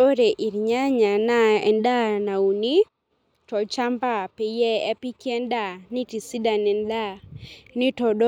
ore irnyanya, naa edaa nauni tolchampa peyie epiki edaa nitisudan edaa, nitodor